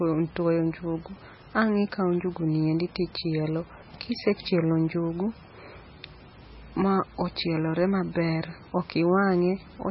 Kisetwoyo njugu. ang' ikawo njugu ni endi tichielo. Kisechielo njugu ma ochielore maber, okiwang'e,